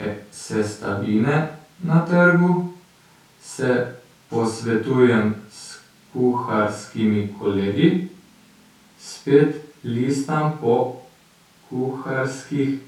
sestavine na trgu, se posvetujem s kuharskimi kolegi, spet listam po kuharskih